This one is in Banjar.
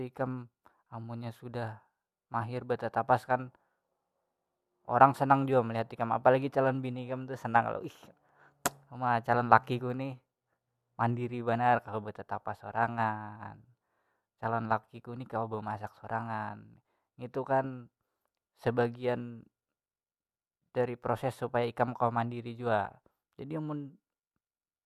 ikam amunnya sudah mahir betetapas kan orang senang jua meliat ikam apalagi calon bini kam tuh senang uma calon laki ku nih mandiri banar kawa betetapas sorangan calon laki ku nih kawa bemasak sorangan ngitu kan sebagian dari proses supaya ikam kawa mandiri jua jadi amun